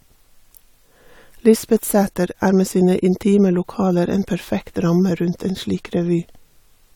Lisbetsæter er med sine intime lokaler en perfekt ramme rundt en slik revy.